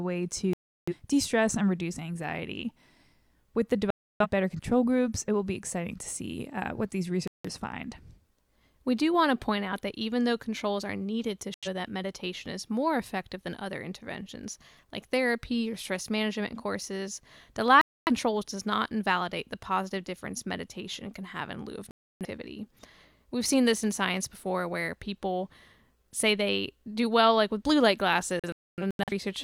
way to de stress and reduce anxiety. With the development of better control groups, it will be exciting to see uh, what these researchers find. We do want to point out that even though controls are needed to show that meditation is more effective than other interventions, like therapy or stress management courses, the lack controls does not invalidate the positive difference meditation can have in lieu of activity. We've seen this in science before where people say they do well like with blue light glasses and there's not enough research to